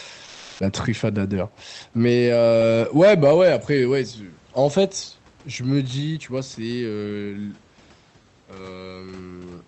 la truffade Hader. Mais euh, ouais, bah ouais, après, ouais, c'est- en fait, je me dis, tu vois, c'est euh, l- euh,